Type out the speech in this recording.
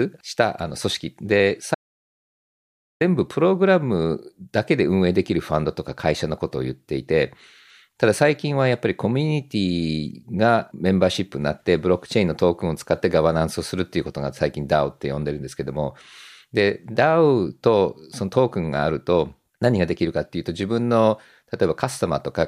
したあの組織で最全部プログラムだけで運営できるファンドとか会社のことを言っていてただ最近はやっぱりコミュニティがメンバーシップになって、ブロックチェーンのトークンを使ってガバナンスをするっていうことが最近 DAO って呼んでるんですけども、で、DAO とそのトークンがあると、何ができるかっていうと、自分の、例えばカスタマーとか